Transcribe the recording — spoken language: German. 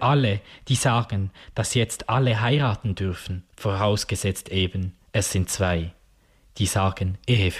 alle, die sagen, dass jetzt alle heiraten dürfen, vorausgesetzt eben, es sind zwei. Die sagen Ehe